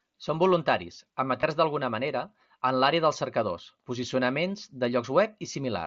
Som voluntaris, amateurs d'alguna manera, en l'àrea de cercadors, posicionaments de llocs web i similars.